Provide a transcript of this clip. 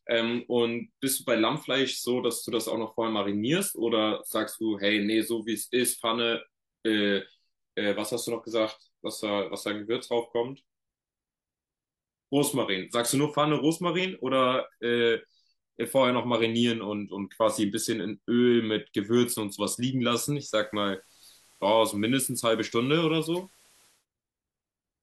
Ähm, und bist du bei Lammfleisch so, dass du das auch noch vorher marinierst oder sagst du, hey, nee, so wie es ist, Pfanne, äh, äh, was hast du noch gesagt, was da, was da ein Gewürz draufkommt? Rosmarin. Sagst du nur Pfanne Rosmarin oder äh, vorher noch marinieren und, und quasi ein bisschen in Öl mit Gewürzen und sowas liegen lassen? Ich sag mal, oh, so mindestens eine halbe Stunde oder so.